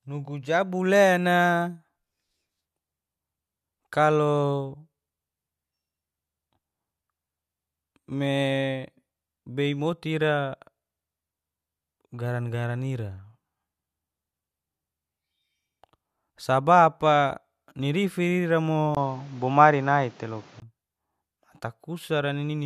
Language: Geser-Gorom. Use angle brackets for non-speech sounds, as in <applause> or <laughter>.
Nugu jabul lena kalo <hesitation> me bei moti ira garan-garan ira sabap ni rifira ira mo bomari naiteloka matakusara nini